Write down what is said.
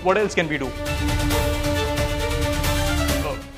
what else can we do?